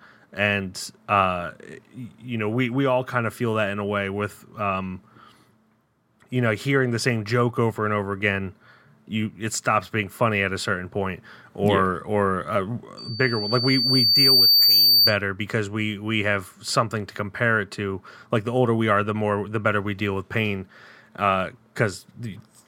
and uh, you know we we all kind of feel that in a way with um, you know hearing the same joke over and over again you it stops being funny at a certain point or yeah. or a bigger one like we we deal with pain better because we we have something to compare it to like the older we are the more the better we deal with pain because uh, the,